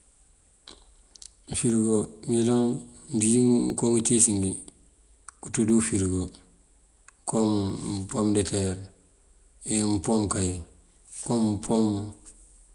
Ufërigo ayëlan mënţíj ngënko ngëntíis ngí kënţú dí fërigo kom: mëmpom ndëter, ey umpom unkay,